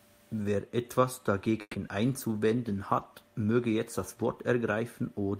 Wer etwas dagegen einzuwenden hat, möge jetzt das Wort ergreifen oder